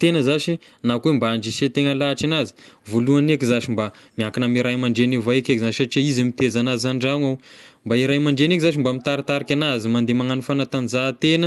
zashy na koa mba andresen'ny tegna lahatra anazy voalohany eky zashy mba miakina ame ray aman-dreny hiova eky zashy, satria izy miteza anazy an-dragno ao, mba e ray aman-dreny eky zashy mba mitaritarika anazy mandeha magnano fanatanjahantegna,